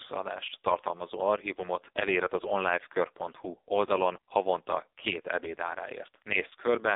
adást tartalmazó archívumot eléred az onlifekör.hu oldalon havonta két ebéd áráért. Nézz körbe,